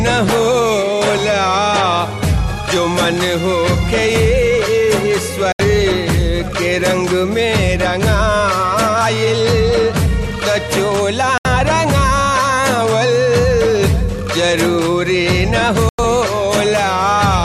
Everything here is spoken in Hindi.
न होला जो मन हो के ईश्वर के रंग में रंगाइल तो चोला रंगावल जरूरी न होला